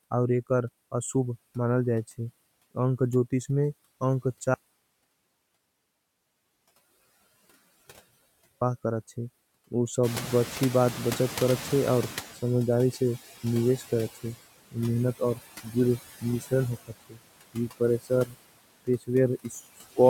और एकर अशूब मनल जायेच्छे अंक जोतिष में अंक चार परवाह करेच्छे वो सब। बच्ची बात बचत करेच्छे और समझदारी से निवेश करेच्छे मेहनत। और दिर्ड निशरन होगाच्छे वी परेसर पेसवेर